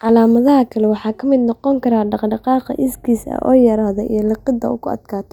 Calaamadaha kale waxaa ka mid noqon kara dhaqdhaqaaqa iskiis ah oo yaraada iyo liqidda oo ku adkaata.